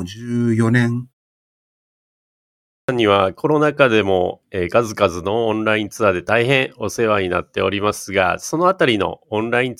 う14年んにはコロナ禍でも、えー、数々のオンラインツアーで大変お世話になっておりますが、そのあたりのオンライン